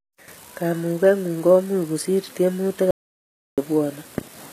Kamugengung komuchu kosir tiemutik bwoni